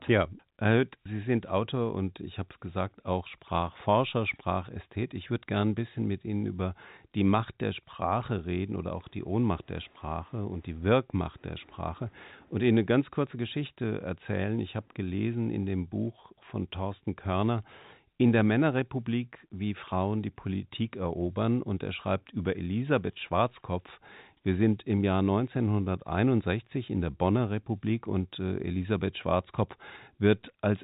Ja, Halt, Sie sind Autor und ich habe es gesagt, auch Sprachforscher, Sprachästhet. Ich würde gerne ein bisschen mit Ihnen über die Macht der Sprache reden oder auch die Ohnmacht der Sprache und die Wirkmacht der Sprache und Ihnen eine ganz kurze Geschichte erzählen. Ich habe gelesen in dem Buch von Thorsten Körner, in der Männerrepublik, wie Frauen die Politik erobern. Und er schreibt über Elisabeth Schwarzkopf, wir sind im Jahr 1961 in der Bonner Republik und äh, Elisabeth Schwarzkopf wird als